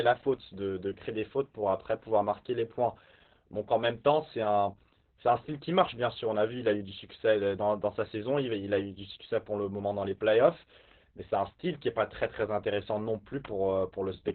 la faute, de, de créer des fautes pour après pouvoir marquer les points. Donc en même temps, c'est un, c'est un style qui marche, bien sûr. On a vu, il a eu du succès euh, dans, dans sa saison, il, il a eu du succès pour le moment dans les playoffs. Mais c'est un style qui est pas très très intéressant non plus pour, euh, pour le